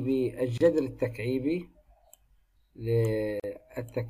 بالجذر التكعيبي للتكعيبي